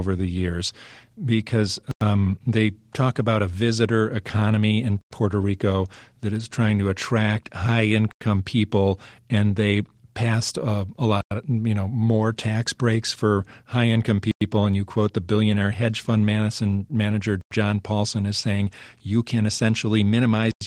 over the years? Because um, they talk about a visitor economy in Puerto Rico that is trying to attract high income people, and they passed uh, a lot, of, you know, more tax breaks for high income people. And you quote the billionaire hedge fund manager John Paulson as saying, "You can essentially minimize